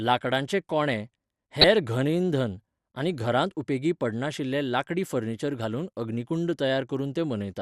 लांकडाचे कोंडे, हेर घन इंधन आनी घरांत उपेगी पडनाशिल्लें लांकडी फर्निचर घालून अग्नीकुंड तयार करून तो मनयतात.